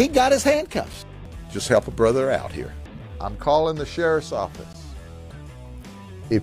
got his handcuffs. Just help a brother out here. I'm calling the sheriff's office. If